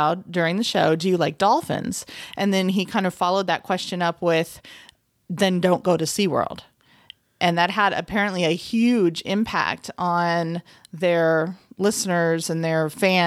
crowd during the show, "Do you like dolphins?" And then he kind of followed that question up with then don't go to SeaWorld. And that had apparently a huge impact on their listeners and their fans